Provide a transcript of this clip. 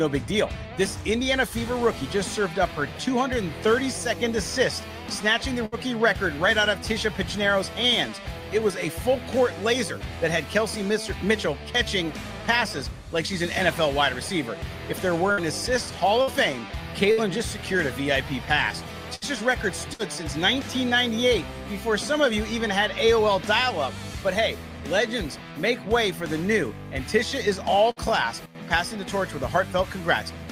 no big deal. This Indiana Fever rookie just served up her 232nd assist, snatching the rookie record right out of Ticha Penicheiro's hands. It was a full court laser that had Kelsey Mitchell catching passes like she's an NFL wide receiver. If there were an assist Hall of Fame, Caitlin just secured a VIP pass. Ticha's record stood since 1998 before some of you even had AOL dial up. But hey, Legends, make way for the new, and Ticha is all class, passing the torch with a heartfelt congrats.